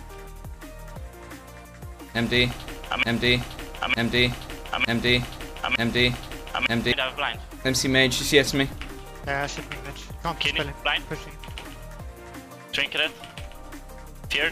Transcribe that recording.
MD. I'm blind, I have a blind. MC Mage, you CS me. Yeah, I should be Mage. Can't kill blind. Pushing. Trinketed. Tear